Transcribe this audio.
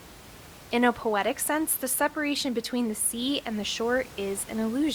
In a poetic sense, the separation between the sea and the shore is an illusion.